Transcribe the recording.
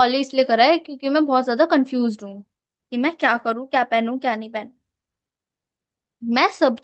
ही इसलिए करा है क्योंकि मैं बहुत ज्यादा कंफ्यूज हूँ कि मैं क्या करूँ क्या पहनूं क्या नहीं पहनूं मैं सब